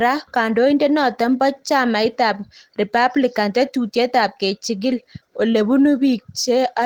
kora kandoindet noton bo chamait ab Republican tetutiet ab kechigil ole bunu biik che